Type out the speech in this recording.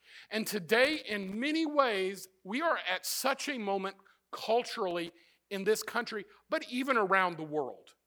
And today, in many ways, we are at such a moment culturally in this country, but even around the world.